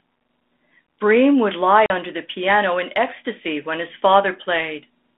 Bream would lie under the piano in "ecstasy" when his father played.